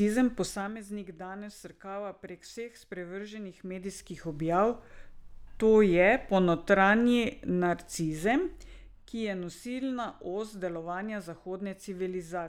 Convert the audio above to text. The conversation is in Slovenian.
posameznik danes vsrkava prek vseh sprevrženih medijskih objav, to je, ponotranji narcizem, ki je nosilna os delovanja zahodne civilizacije.